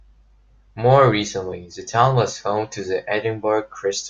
More recently the town was home to the Edinburgh Crystal